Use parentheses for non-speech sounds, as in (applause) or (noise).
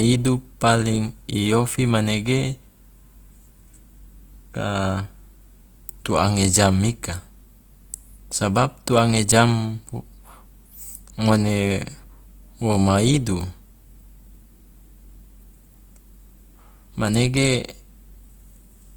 maidu paling i ofi manege (hesitation) tuange jam ika, sabab tuange jam ngone wo maidu manege